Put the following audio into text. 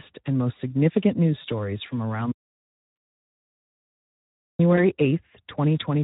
and most significant news stories from around January 8th, 2024,